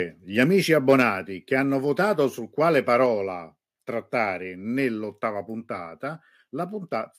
gli amici abbonati che hanno votato su quale parola trattare nell'ottava puntata, la puntata